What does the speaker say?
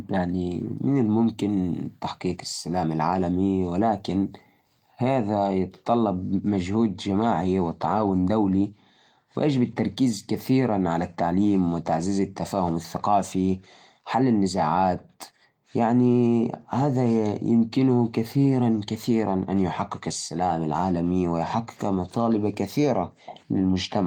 ممكن تحقيق السلام العالمي، بس يحتاج جهد وتعاون كبير. نشر ثقافة السلام وتعليم الناس عن حقوقهم مهم جداً. وكمان تعزيز الحوار بين الثقافات والشعوب يساعد في حل الخلافات. تقوية المنظمات الدولية اللي تشتغل على حفظ السلام مهمة. والتأكد من حقوق الجميع ومساواتهم يقلل من